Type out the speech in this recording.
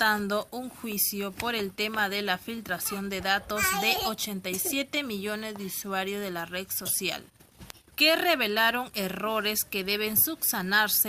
un juicio por el tema de la filtración de datos de 87 millones de usuarios de la red social que revelaron errores que deben subsanarse